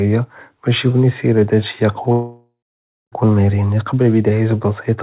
באש יבנא סירה דתיה כווייה, יכון מריני יכבל בדאיות בסיטה